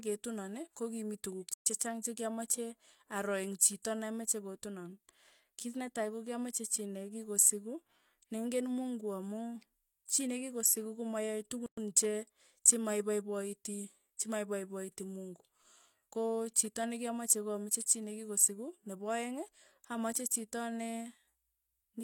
ketunon ii, ko ki mii tukuk chechang che kyamache aro eng' chito nemeche kotunan, kit netai ko kyamache chii ne kikosiku, neng'een mungu amu chii nekikosik komayae tukun che- chemaipaipaiti chemaipaipaiti mungu, ko chito nekyamache ko amche chii nekikosiku, nepa aeng', amache chito ne-